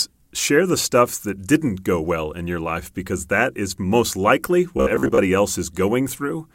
share the stuff that didn't go well in your life because that is most likely what everybody else is going through.